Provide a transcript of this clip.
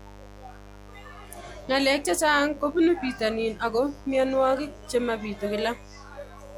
Ng'alek chechang kopunu pitonin ako mianwogik che mapitu kila